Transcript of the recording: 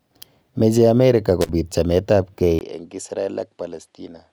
Meche Amerika kobiit chamet ab gei eng Israel ak Palestina